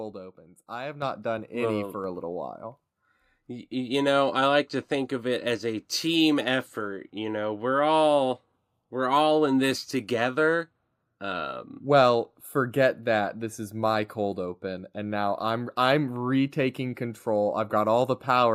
cold opens. I have not done any well, for a little while. Y- you know, I like to think of it as a team effort. You know, we're all we're all in this together. Um, well, forget that this is my cold open and now I'm I'm retaking control. I've got all the power